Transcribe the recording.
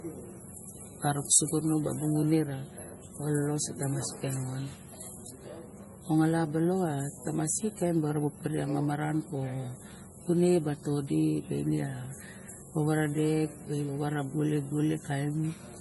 barok suko nenge ne ka ololos ke nongon ongola kone ba todi ibe bara ine vavara dek bara bule bule ivara kaim